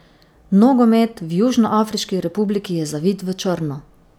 Nogomet v Južnoafriški republiki je zavit v črno.